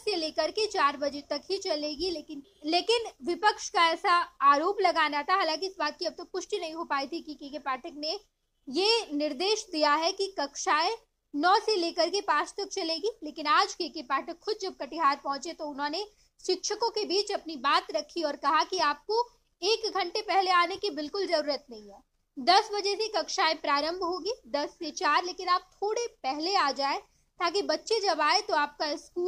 से लेकर के चार बजे तक ही चलेगी लेकिन लेकिन विपक्ष का ऐसा आरोप लगाना था हालांकि इस बात की अब तक तो पुष्टि नहीं हो पाई थी कि के के पाठक ने ये निर्देश दिया है कि कक्षाएं नौ से लेकर के पाँच तक चलेगी लेकिन आज के के पाठक खुद जब कटिहार पहुंचे तो उन्होंने शिक्षकों के बीच अपनी बात रखी और कहा कि आपको एक घंटे पहले आने की बिल्कुल ज़रूरत नहीं है दस बजे से कक्षाएं प्रारंभ होगी दस से चार लेकिन आप थोड़े पहले आ जाए ताकि बच्चे जब आए तो आपका स्कूल